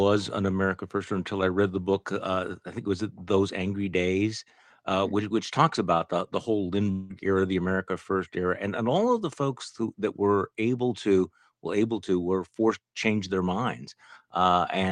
was an America firster until I read the book. Uh, I think it was Those Angry Days, uh, which, which talks about the, the whole Lindbergh era, the America First era, and, and all of the folks who, that were able to well, able to were forced to change their minds, uh, and